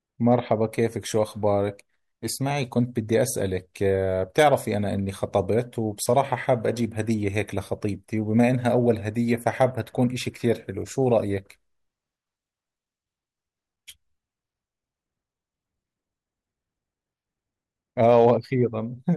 مرحبا كيفك شو أخبارك؟ اسمعي كنت بدي أسألك آه، بتعرفي أنا إني خطبت وبصراحة حاب أجيب هدية هيك لخطيبتي وبما إنها أول هدية فحابها تكون إشي كثير حلو شو رأيك؟ آه وأخيرا